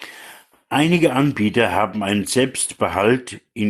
Einige Anbieter haben einen Selbstbehalt in